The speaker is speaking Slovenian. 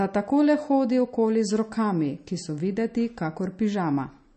Da takole hodi okoli z rokami, ki so videti kakor pižama?